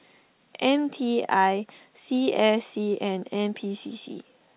M T I C S C and N P C C